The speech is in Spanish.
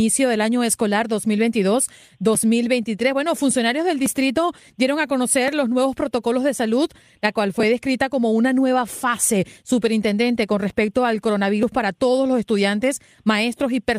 inicio del año escolar 2022-2023. Bueno, funcionarios del distrito dieron a conocer los nuevos protocolos de salud, la cual fue descrita como una nueva fase superintendente con respecto al coronavirus para todos los estudiantes, maestros y